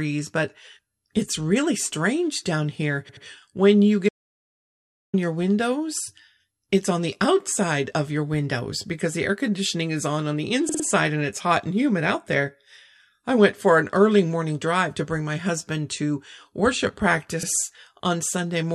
trees, but it's really strange down here. When you get your windows, it's on the outside of your windows because the air conditioning is on on the inside and it's hot and humid out there. I went for an early morning drive to bring my husband to worship practice on Sunday